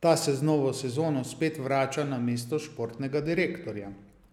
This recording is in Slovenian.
Ta se z novo sezono spet vrača na mesto športnega direktorja.